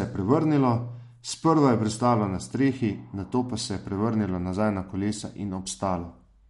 je prevrnilo, sprva je pristalo na strehi, nato pa se je prevrnilo nazaj na kolesa in obstalo.